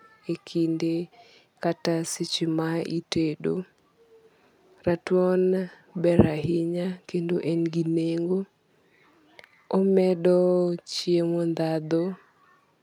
e kinde kata seche ma itedo. Ratuon ber ahinya kendo en gi nengo. Omedo chiemo dhadho.